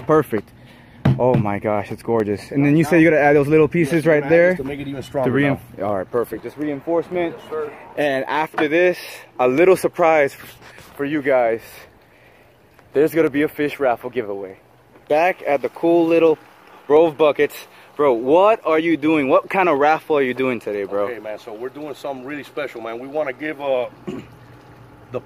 perfect. Oh my gosh, it's gorgeous. And then you say you gotta add those little pieces right there. To make it even stronger. To All right, perfect. Just reinforcement. Yes, and after this, a little surprise for you guys. There's gonna be a fish raffle giveaway. Back at the cool little Grove Buckets. Bro, what are you doing? What kind of raffle are you doing today, bro? Okay, man, so we're doing something really special, man. We wanna give uh, the